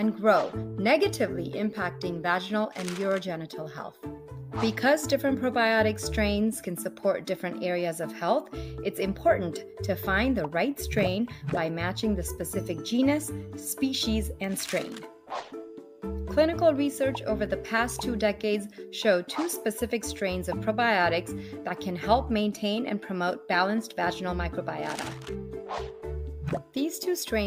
and grow, negatively impacting vaginal and urogenital health. Because different probiotic strains can support different areas of health, it's important to find the right strain by matching the specific genus, species, and strain. Clinical research over the past two decades show two specific strains of probiotics that can help maintain and promote balanced vaginal microbiota. These two strains